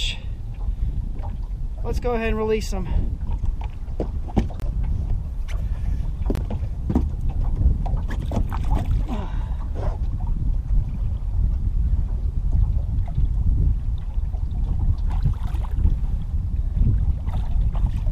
Let's go ahead and release them.